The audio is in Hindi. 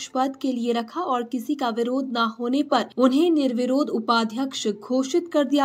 पद के लिए रखा और किसी का विरोध न होने पर उन्हें निर्विरोध उपाध्यक्ष घोषित कर दिया